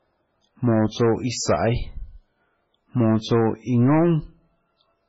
jmonå tsouã íã çaùhã jmonå tsouã íã saiê jmonå tsouã íã ðounà